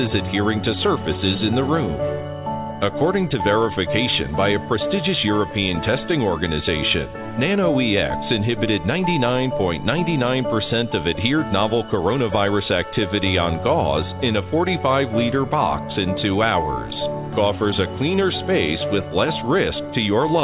adhering to surfaces in the room. According to verification by a prestigious European testing organization, nanoe X inhibited 99.99% of adhered novel coronavirus activity on gauze in a 45 liter box in two hours. Offers a cleaner space with less risk to your loved